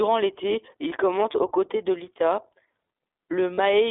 Durant l'été il commente, aux côtés de Lita, le Mae